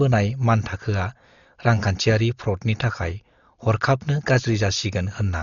मानथाखोआ रांखान्थियारि फ्र'डनि थाखाय हरखाबनो गाज्रि जासिगोन होन्ना